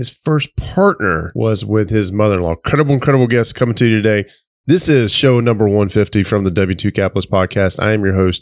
his first partner was with his mother in law. Incredible, incredible guest coming to you today. This is show number 150 from the W2 Capitalist podcast. I am your host,